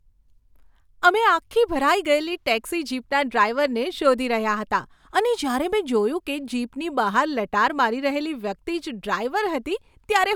અમે આખી ભરાઈ ગયેલી ટેક્સી જીપના ડ્રાઈવરને શોધી રહ્યા હતા અને જ્યારે મેં જોયું કે જીપની બહાર લટાર મારી રહેલી વ્યક્તિ જ ડ્રાઈવર હતી, ત્યારે